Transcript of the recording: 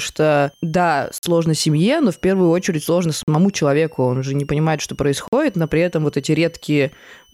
что, да, сложно семье, но в первую очередь сложно самому человеку. Он же не понимает, что происходит, но при этом вот эти редкие